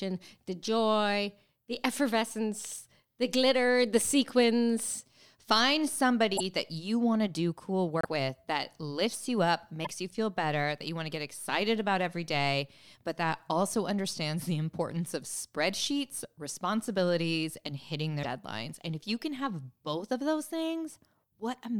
the joy, the effervescence, the glitter, the sequins, Find somebody that you want to do cool work with that lifts you up, makes you feel better, that you want to get excited about every day, but that also understands the importance of spreadsheets, responsibilities, and hitting their deadlines. And if you can have both of those things, what a